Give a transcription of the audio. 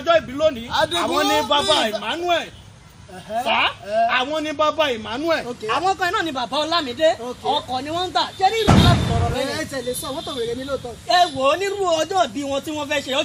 ṣọjọ́ ìbí lónìí àwọn ní bàbá emmanuel sá àwọn ni Baba Emmanuel àwọn kan náà ni bàbá Ọlámídé ọkọ̀ ni wọ́n ń tà ṣé ní irú bá wọn láti sọ̀rọ̀ rẹ yẹn. Eh, ẹ tẹ̀lé sọ mọ́tò wèrè mi lóòótọ́. ẹ wò ó nírú ọjọ́ bí wọn tí wọ́n fẹ́ ṣe